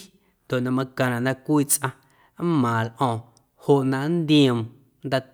ndoꞌ na macaⁿnaꞌ na cwii tsꞌaⁿ nmaaⁿ lꞌo̱o̱ⁿ joꞌ na nntioom ndaatioom,